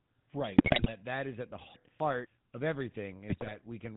right and that that is at the heart of everything is that we can